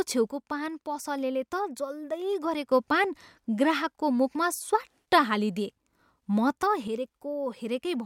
छेउको पान पसलेले त जल्दैगरेको पान ग्राहकको मुखमा स्वाट्ट हालिदिए। म त हेरेको हेरेकै